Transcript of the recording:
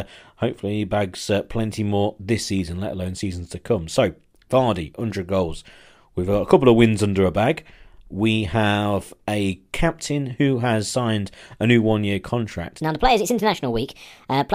hopefully he bags uh, plenty more this season, let alone seasons to come. So Vardy, 100 goals. We've got a couple of wins under a bag. We have a captain who has signed a new one year contract. Now, the players, it's international week. Uh,